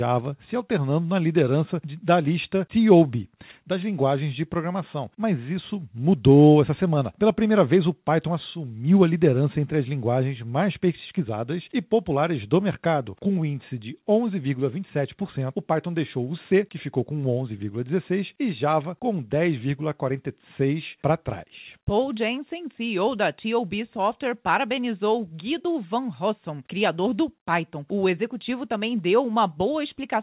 Java se alternando na liderança de, da lista TOB, das linguagens de programação. Mas isso mudou essa semana. Pela primeira vez, o Python assumiu a liderança entre as linguagens mais pesquisadas e populares do mercado. Com um índice de 11,27%, o Python deixou o C, que ficou com 11,16%, e Java com 10,46% para trás. Paul Jensen, CEO da TOB Software, parabenizou Guido Van Rossum, criador do Python. O executivo também deu uma boa explicação